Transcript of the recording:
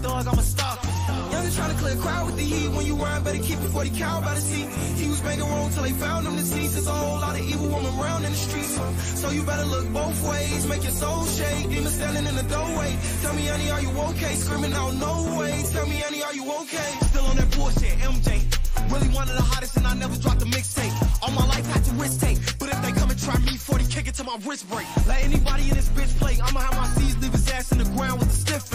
the crowd with the heat. When you ride better keep it 40 cal' by the seat. He was making wrong till they found him deceased. There's a whole lot of evil woman around in the streets. So you better look both ways, make your soul shake. Demon standing in the doorway. Tell me, Annie, are you okay? Screaming out, no way. Tell me, Annie, are you okay? Still on that bullshit, MJ. Really one of the hottest and I never dropped a mixtape. All my life had to risk take. But if they come and try me, 40 kick it to my wrist break. Let anybody in this bitch play, I'ma have my C's leave his